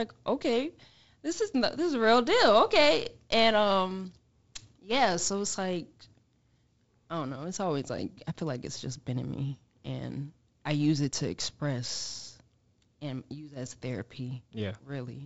like, okay, this is no, this is real deal. Okay. And um yeah, so it's like I don't know, it's always like I feel like it's just been in me and I use it to express and use as therapy. Yeah. Really.